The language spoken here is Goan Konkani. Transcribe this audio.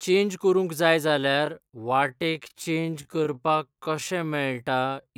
चेन्ज करूंक जाय जाल्यार वाटेक चेन्ज करपाक कशें मेळटा